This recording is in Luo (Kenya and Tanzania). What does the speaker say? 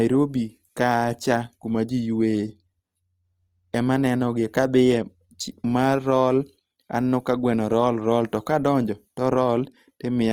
Nairobi kacha kuma ji yweye, ema nenogie. ma roll. Aneno ka gweno roll, roll. To kadonjo, to roll timiyago